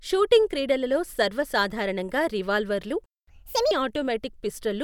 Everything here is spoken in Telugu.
షూటింగ్ క్రీడలలో సర్వసాధారణంగా రివాల్వర్లు, సెమీ ఆటోమేటిక్ పిస్టళ్లు